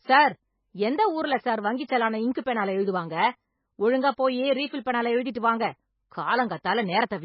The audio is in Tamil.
சார், எந்த ஊருல சார் வங்கிச் சலான இங்க்கு பேனால எழுதுவாங்க?! ஒழுங்கா போயி ரீஃபில் பேனால எழுதிட்டு வாங்க. காலங்காத்தால நேரத்த